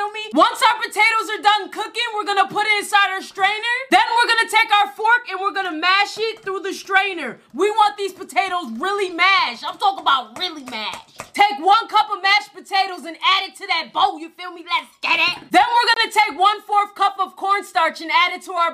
me? Once our potatoes are done cooking, we're gonna put it inside our strainer. Then we're gonna take our fork and we're gonna mash it through the strainer. We want these potatoes really mashed. I'm talking about really mashed. Take one cup of mashed noodles and add it to that bowl, you feel me? Let's get it. Then we're gonna take one-fourth cup of cornstarch and add it to our